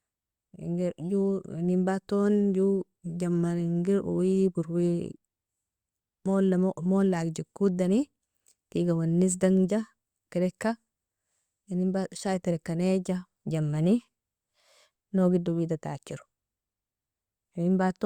ingi jo inin baton jo jaman ingir uui borwi, mola agijekodani tiga wanisdangja kedika, inin batt shaitarika neja Jamani, nogido wida tachiro, inin batoni